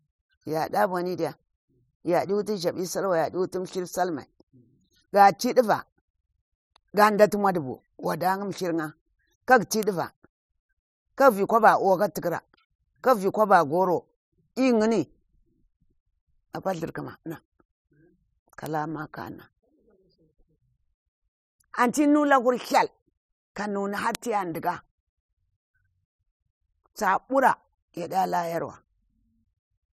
Yah da bunidi yadi wutu njabi salwa yadi wutu nthlir sal mai. Gati duvuh, ga ndati mwadibu wadanƙh nkha. ƙa ti duvu ka vi kuba uwa kah tilara, kavi kuba goro. E nguni akwa thukuma ka lah maƙkana ati tnu lalur hyel ka nuni har tiya ɗuka tsa ɓurah yaɗa layarwa.